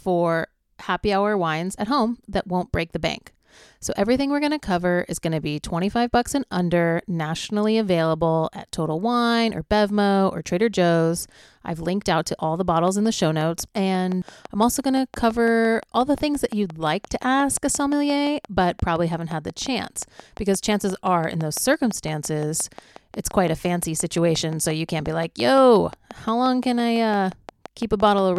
for happy hour wines at home that won't break the bank. So everything we're going to cover is going to be 25 bucks and under, nationally available at Total Wine or Bevmo or Trader Joe's. I've linked out to all the bottles in the show notes and I'm also going to cover all the things that you'd like to ask a sommelier but probably haven't had the chance because chances are in those circumstances it's quite a fancy situation so you can't be like, "Yo, how long can I uh keep a bottle of